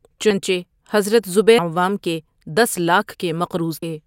چنانچہ حضرت زبیر عوام کے دس لاکھ کے مقروض تھے۔